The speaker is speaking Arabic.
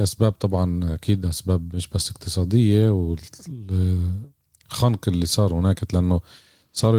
أسباب طبعا أكيد أسباب مش بس اقتصادية والخنق اللي صار هناك لأنه صاروا